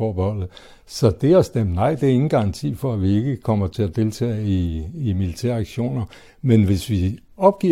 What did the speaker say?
Så det at stemme nej, det er ingen garanti for, at vi ikke kommer til at deltage i, i militære aktioner. Men hvis vi opgiver